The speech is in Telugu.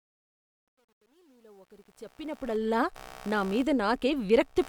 స్టాల్ పెట్టుకోవద్దని మీలో ఒకరికి చెప్పినప్పుడల్లా నా మీద నాకే విరక్తి